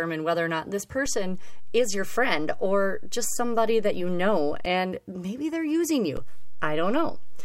whether or not this person is your friend or just somebody that you know, and maybe they're using you. I don't know.